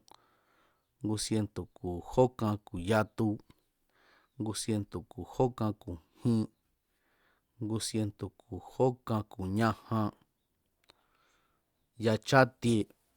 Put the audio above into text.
ngu sientu̱ ku̱ jokan ku̱ yatu, ngu sientu ku̱ jókan ku̱ jin, ngu sientu̱ ku̱ jókan ku̱ ñajan, yáchátie